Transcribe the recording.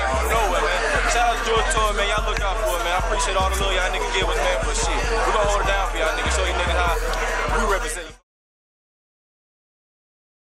ain't going nowhere, man. Shout out to George Toy, man. Y'all look out for it, man. I appreciate all the love y'all niggas give us, man, but shit. We gonna hold it down for y'all niggas. Show you niggas how we represent, you know what I'm saying? We in this bit, man. Never